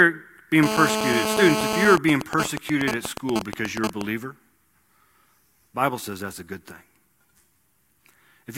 are being persecuted, students, if you're being persecuted at school because you're a believer, Bible says that's a good thing. If